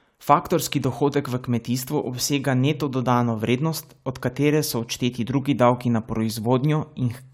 Faktorski dohodek v kmetijstvu obsega neto dodano vrednost, od katere so odšteti drugi davki na proizvodnjo in h